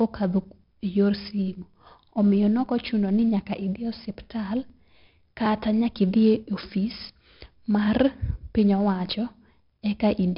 kokadho yor simu. Omiyo nokochuno ni nyaka idhi e osiptal, kata nyaki dhiye ofis mar piny owacho eka